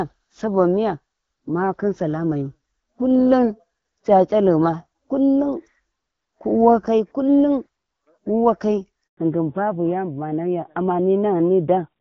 sobo miya makhin makhin salamaya,, kunlum c’ac’a ghuma kullum wuwakhai kullum wuwakai ghin gin ba bu yani bu ma naliya amma ni daa